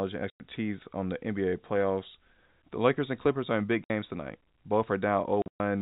and expertise on the NBA playoffs. The Lakers and Clippers are in big games tonight. Both are down 0-1.